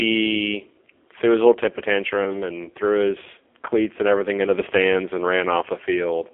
he threw his little temper tantrum and threw his cleats and everything into the stands and ran off the field,